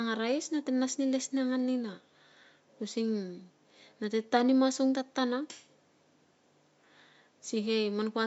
a rais nate nas ni les nina using nate tao ni masung tatana sikei manku